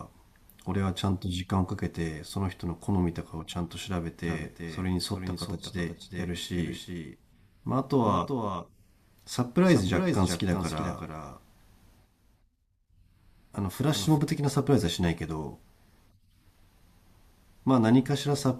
俺はちゃんと時間をかけてその人の好みとかをちゃんと調べてそれに沿った形でやるし、まあ、あとはサプライズ若干好きだからあのフラッシュモブ的なサプライズはしないけどまあ何かしらサプ